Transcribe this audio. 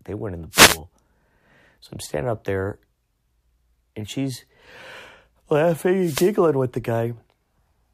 they went in the pool. So I'm standing up there and she's laughing and giggling with the guy.